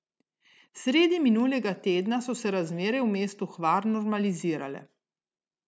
Sredi minulega tedna so se razmere v mestu Hvar normalizirale.